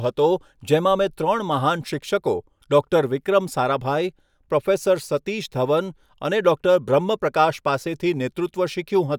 હતો, જેમાં મેં ત્રણ મહાન શિક્ષકો ડૉક્ટર વિક્રમ સારાભાઈ, પ્રોફેસર સતીશ ધવન અને ડૉક્ટર બ્રહ્મ પ્રકાશ પાસેથી નેતૃત્વ શીખ્યું